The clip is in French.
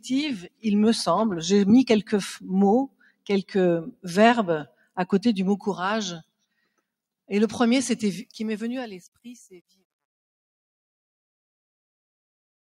définitive, il me semble, j'ai mis quelques mots, quelques verbes à côté du mot courage et le premier c'était, qui m'est venu à l'esprit, c'est vivre. Parce que pour vivre, il faut avoir